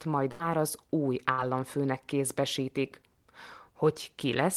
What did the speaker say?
majd már az új államfőnek kézbesítik. Hogy ki lesz